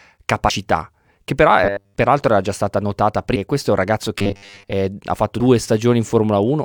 capacità che però è, peraltro era già stata notata prima, perché questo è un ragazzo che eh, ha fatto due stagioni in Formula 1